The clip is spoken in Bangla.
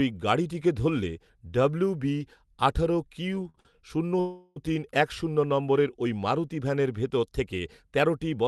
গাড়িটিকে ধরলে ডব্লিউবি আঠারো কিউ শূন্য তিন এক শূন্য নম্বরের ওই মারুতি ভ্যানের ভেতর থেকে তেরোটি